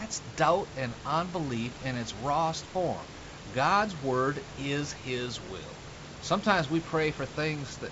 That's doubt and unbelief in its rawest form. God's word is His will. Sometimes we pray for things that,